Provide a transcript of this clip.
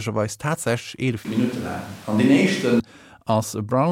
zufälligerweise tatsächlich 11 Minuten lang. An den nächsten als Brownswill